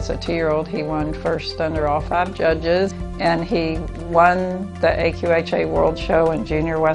a two-year-old, he won first under all five judges, and he won the AQHA World Show in Junior